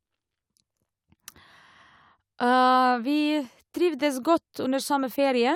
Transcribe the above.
Vi trivdes godt under sommerferie.